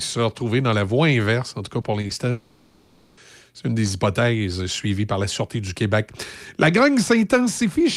qui serait retrouvé dans la voie inverse. En tout cas, pour l'instant, une des hypothèses suivies par la Sûreté du Québec. La gang s'intensifie